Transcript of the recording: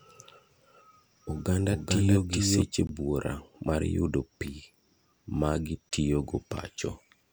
Oganda tiyi gi seche buora mar yudo pii magi tiyo go pacho.